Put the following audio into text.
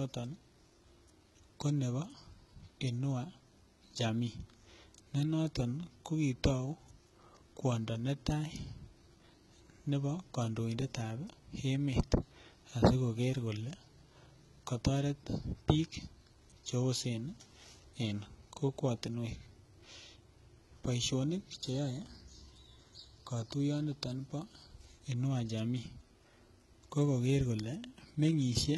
ko nebo inua jamii ne noton ko kitou kwondo netai nebo kandoindet ab emet asikobit koger kole kotoret bik Che yosen en kokwatinwek boisionik Che yae kotuyonito bo inua jamii ko koger kole mengisie